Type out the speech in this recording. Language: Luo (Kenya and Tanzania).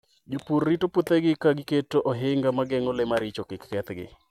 Jopur rito puothegi ka giketo ohinga ma geng'o le maricho kik kethgi.